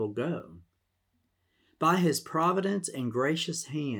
go. By his providence and gracious